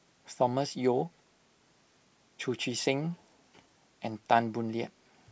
Thomas Yeo Chu Chee Seng and Tan Boo Liat